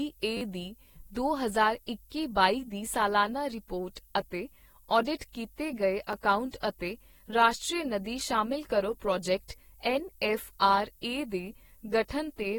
ਏ ਦੀ ਦੋ ਹਜ਼ਾਰ ਇੱਕੀ ਬਾਈ ਦੀ ਸਾਲਾਨਾ ਰਿਪੋਰਟ ਅਤੇ ਆਡਿਟ ਕੀਤੇ ਗਏ ਅਕਾਉਂਟ ਅਤੇ ਰਾਸ਼ਟਰੀ ਨਦੀ ਸ਼ਾਮਿਲ ਕਰੋ project N F R A ਦੇ ਗਠਨ ਤੇ